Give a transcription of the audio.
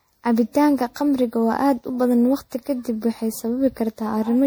Cabitaanka khamriga oo aad u badan waqti ka dib waxay sababi kartaa arrimo